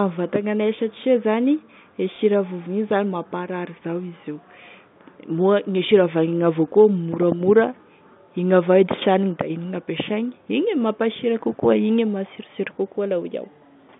mahavantagny anay satria zany e sira vovony igny zany, mamparary zao izy io, moa gne sira vaingany avao koa moramora, igny avao e disanigny da igny gn'ampiasainy koa, igny e masirosiro koakoa, la hoy iaho.